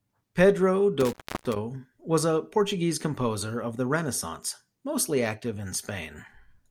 "Pedro do Porto", was a Portuguese composer of the Renaissance, mostly active in Spain.